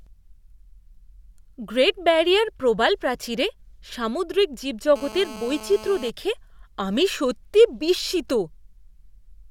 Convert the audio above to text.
Great Barrier প্রবাল প্রাচীরে সামুদ্রিক জীবজগতের বৈচিত্র্য দেখে আমি সত্যিই বিস্মিত।